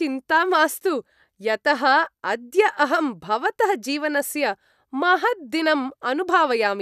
चिन्ता मास्तु, यतः अद्य अहं भवतः जीवनस्य महद्दिनम् अनुभावयामि।